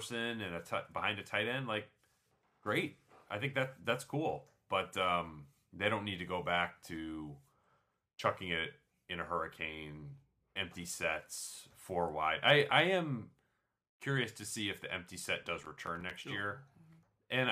and a t- behind a tight end, like great. I think that that's cool. But um, they don't need to go back to chucking it in a hurricane, empty sets, four wide. I, I am curious to see if the empty set does return next sure. year. And